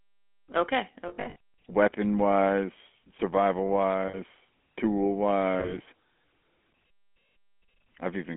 Okay, okay. Weapon wise, survival wise, tool wise. I've even